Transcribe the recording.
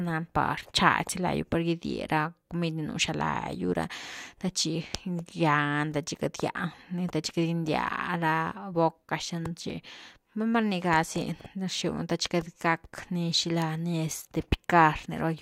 nani par chadi zy laiú par gidie ra comid ni nú xanlagiyu ra te chi gyan te chi queity gian, te chi queity gindia ra boca xtenu chi, numa nigazy rxiu ni the chi queity gacni xini lani picar rniraba